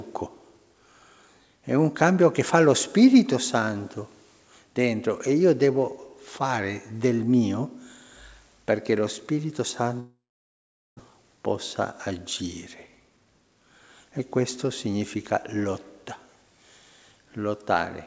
trucco, è un cambio che fa lo Spirito Santo dentro e io devo fare del mio perché lo Spirito Santo possa agire. E questo significa lotta, lottare.